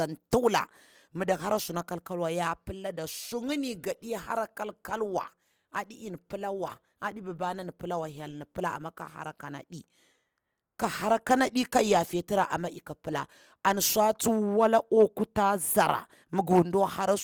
tuwula, midak hara suna kalkalwa ya pillaɗa su ngini gaɗi hara kalkalwa, aɗi in pila wa, aɗi baba nga on pillawa, hyel mi pila amma kara hasa kanaɗi, ka hara kanaɗi ka yafitira amma ik pilla, an swa tsuwa wak akwa kuta zara mi gi wuti nda kwa bara su